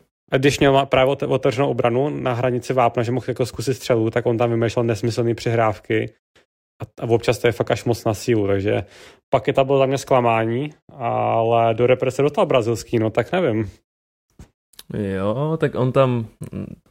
a když měl právě otevřenou obranu na hranici vápna, že mohl jako zkusit střelu, tak on tam vymýšlel nesmyslné přihrávky a, a občas to je fakt až moc na sílu, takže pak je to bylo za mě zklamání, ale do represe dostal brazilský, no tak nevím. Jo, tak on tam, mm,